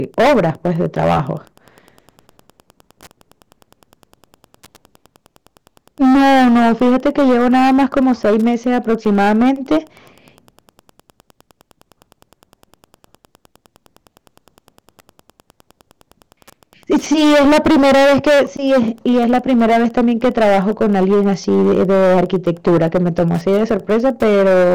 obras pues de trabajo. No, no, fíjate que llevo nada más como seis meses aproximadamente Sí, sí, es la primera vez que, sí, es, y es la primera vez también que trabajo con alguien así de, de arquitectura, que me tomó así de sorpresa, pero